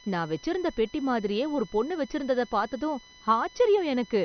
நான் வச்சுருந்தா பெட்டி மாதிரியே ஒரு பொண்ணு வச்சுருந்த பார்த்ததும் ஆச்சரியம் எனக்கு